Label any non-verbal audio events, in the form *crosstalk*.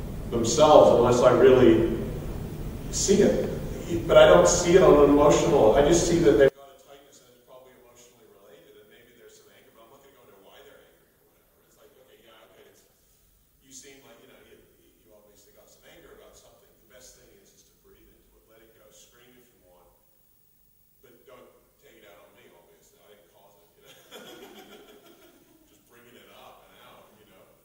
themselves unless I really see it. But I don't see it on an emotional. I just see that they've got a tightness and it's probably emotionally related, and maybe there's some anger. But I'm not going to go into why they're angry or whatever. It's like, okay, yeah, okay, you seem like you know you, you obviously got some anger about something. The best thing is is to breathe into it, let it go, scream if you want, but don't take it out on me. Obviously, I didn't cause it. You know. *laughs* bringing it up and out, you know.